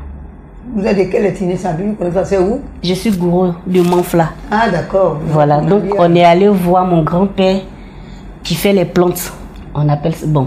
Vous êtes de quel ethnie il Bibi c'est où Je suis gourou de Manfla. Ah, d'accord. Voilà, donc on est allé voir mon grand-père qui fait les plantes. On appelle, bon,